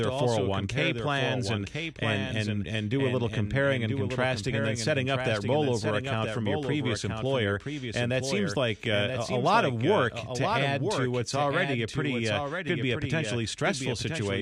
to also compare their 401k plans and and and and do a little comparing and contrasting, and then setting up that rollover account from your previous employer. And that seems like uh, a lot of work to add to what's already a pretty uh, could be a potentially